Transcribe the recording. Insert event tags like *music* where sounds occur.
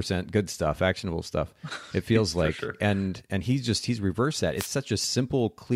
percent good stuff, actionable stuff. *laughs* It feels like, sure. and and he's just he's reversed that. It's such a simple, clear